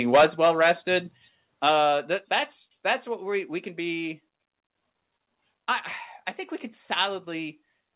he was well rested, uh, that's that's what we we can be. I I think we could solidly